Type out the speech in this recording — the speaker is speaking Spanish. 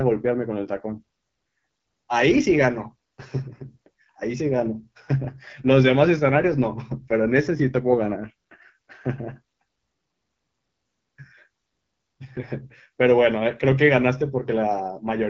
golpearme con el tacón. Ahí sí gano, ahí sí gano. Los demás escenarios no, pero en ese sí te puedo ganar. Pero bueno, eh, creo que ganaste porque la mayoría